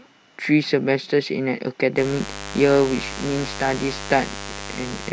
three semesters in an academic year which means studies start and